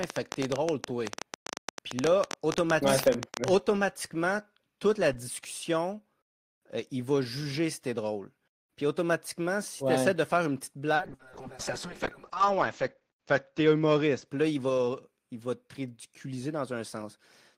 fait que t'es drôle, toi. Puis là, automatiquement automatiquement, toute la discussion, euh, il va juger si t'es drôle. Puis automatiquement, si t'essaies de faire une petite blague dans la conversation, il fait comme Ah ouais, fait, fait que t'es humoriste. Puis là, il va, il va te ridiculiser dans un sens.